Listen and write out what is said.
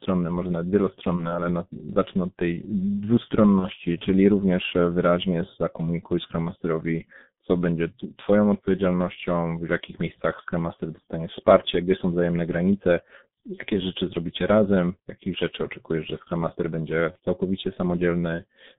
dwustronny, może nawet wielostronny, ale na, zacznę od tej dwustronności, czyli również wyraźnie zakomunikuj Scrum Masterowi, co będzie twoją odpowiedzialnością, w jakich miejscach Scrum Master dostanie wsparcie, gdzie są wzajemne granice, jakie rzeczy zrobicie razem, jakich rzeczy oczekujesz, że Scrum Master będzie całkowicie samodzielny,